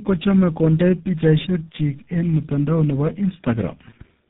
ko chome kondei pichaishek chik eng mutandao nebo instagram.